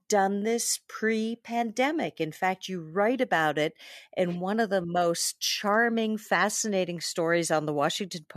done this pre pandemic. In fact, you write about it in one of the most charming, fascinating stories on the Washington